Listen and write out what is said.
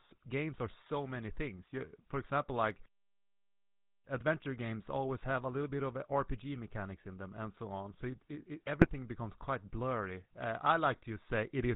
games are so many things. You, for example, like adventure games always have a little bit of RPG mechanics in them, and so on. So it, it, it everything becomes quite blurry. Uh, I like to say it is